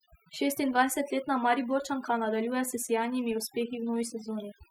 Šestindvajsetletna Mariborčanka nadaljuje s sijajnimi uspehi v novi sezoni.